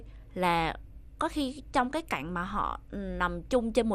là có khi trong cái cảnh mà họ nằm chung trên một